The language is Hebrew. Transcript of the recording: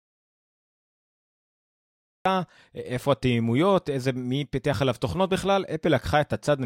יצא, איפה התאימויות, איזה, מי פיתח עליו תוכנות בכלל, אפל לקחה את הצד